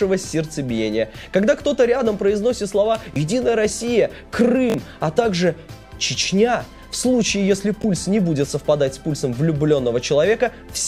сердцебиения. Когда кто-то рядом произносит слова «Единая Россия», «Крым», а также «Чечня», в случае, если пульс не будет совпадать с пульсом влюбленного человека, все